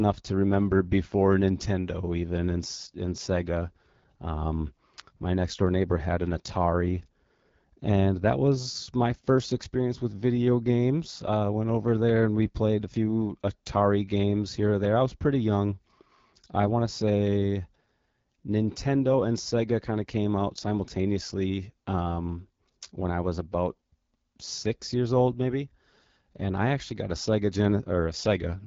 enough to remember before Nintendo, even in in Sega. Um, my next door neighbor had an Atari, and that was my first experience with video games. Uh, went over there and we played a few Atari games here or there. I was pretty young. I want to say Nintendo and Sega kind of came out simultaneously um, when I was about six years old, maybe and I actually got a Sega Gen or a Sega